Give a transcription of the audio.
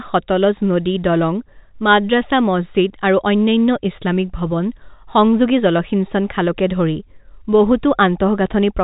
সতলজ নদী দলং মাদ্ৰাছা মছজিদ আৰু অন্যান্য ইছলামিক ভৱন সংযোগী জলসিঞ্চন খালকে ধৰি বহুতো আন্তঃগাঁথনি